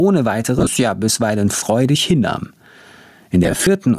ohne weiteres, ja bisweilen freudig hinnahm. In der vierten